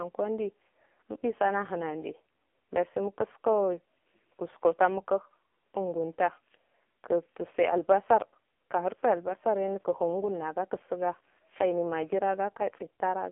mbiyangondi mbiso nahande dasi muk kusko usko tamku ungunta ku tuse abasar ka huse albasar yin kahud gun no agakum suga kalin magiirakka tsitaraga